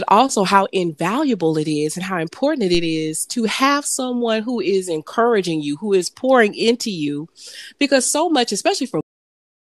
also how invaluable it is and how important it is to have someone who is encouraging you, who is pouring into you, because so much, especially for women,